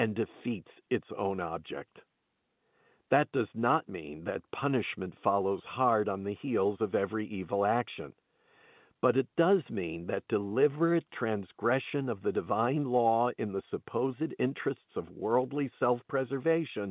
and defeats its own object. That does not mean that punishment follows hard on the heels of every evil action, but it does mean that deliberate transgression of the divine law in the supposed interests of worldly self preservation